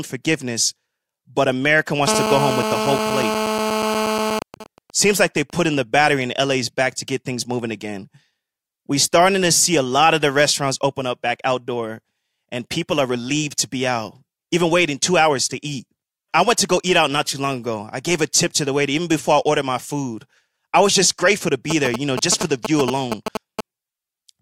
forgiveness, but America wants to go home with the whole plate. Seems like they put in the battery in LA's back to get things moving again. We starting to see a lot of the restaurants open up back outdoor, and people are relieved to be out, even waiting two hours to eat. I went to go eat out not too long ago. I gave a tip to the waiter even before I ordered my food. I was just grateful to be there, you know, just for the view alone.